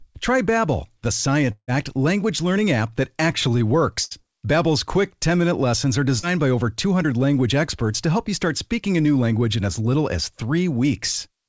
Try Babbel, the science-backed language learning app that actually works. Babbel's quick 10-minute lessons are designed by over 200 language experts to help you start speaking a new language in as little as 3 weeks.